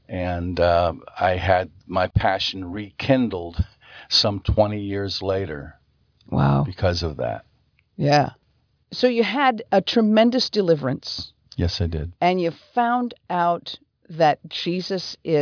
And uh, I had my passion rekindled some 20 years later. Wow. Because of that. Yeah. So you had a tremendous deliverance. Yes, I did. And you found out that Jesus is